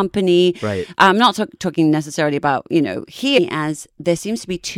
company. Right. I'm not t- talking necessarily about, you know, here, me as there seems to be two